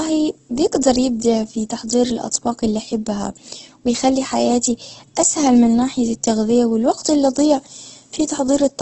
الطاهي بيجدر يبدع في تحضير الاطباق اللي أحبها ويخلي حياتي اسهل من ناحية التغذية والوقت اللي أظيع في تحظير